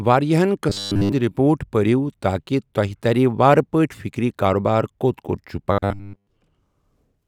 وارِیاہن قٕسمن ہندۍ رپوٹ پٔرِو تاكہِ تۄہہِ ترِ وارٕ پٲٹھۍ فِكرِ كاربار كوٚت كوٚت چُھ پكان ۔